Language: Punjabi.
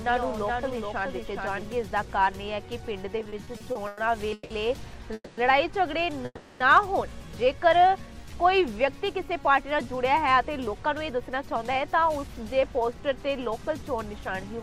ਸਕਦੀਆਂ ਉਹਨਾਂ ਨੂੰ ਲੋਕਲ ਨਿਸ਼ਾਨ ਦਿੱਤੇ ਜਾਣਗੇ ਇਸ ਦਾ ਕਾਰਨ ਇਹ ਹੈ ਕਿ ਪਿੰਡ ਦੇ ਵਿੱਚ ਚੋਣਾਂ ਵੇਲੇ ਲੜਾਈ ਝਗੜੇ ਨਾ ਹੋਣ ਜੇਕਰ ਕੋਈ ਵਿਅਕਤੀ ਕਿਸੇ ਪਾਰਟੀ ਨਾਲ ਜੁੜਿਆ ਹੈ ਅਤੇ ਲੋਕਾਂ ਨੂੰ ਇਹ ਦੱਸਣਾ ਚਾਹੁੰਦਾ ਹੈ ਤਾਂ ਉਸ ਦੇ ਪੋਸਟਰ ਤੇ ਲੋਕਲ ਚੋਣ ਨਿਸ਼ਾਨ ਹੀ